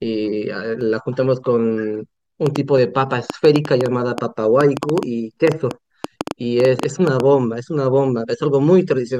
Y ah, la juntamos con un tipo de papa esférica llamada papa huaico y queso. Y es, es una bomba, es una bomba, es algo muy tradicional,